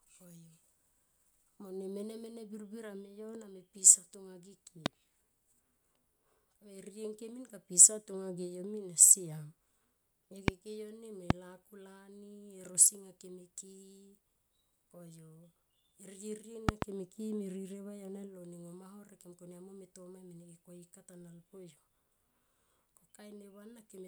koyu mo ne meme meme birbir ame yo na me pisa tonga ge ke erieng ke mina ka pisa tonga ge yo min siam. Yo keke yo nema e lakulani e rosi nga ke me ki i koyo ene rie na keme ki i me ririe vai aunia lo ne ngo ma horek ke mun kone amo me tomai mene ke ko ika ta nalpu yo. Kain ne va na ke me